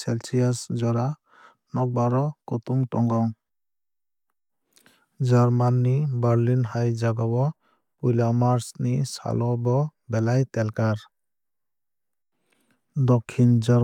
celcius jora nokbar o kutung tongo. German ni berlin hai jagao puila march ni sal o bo belai telkar. Dokhin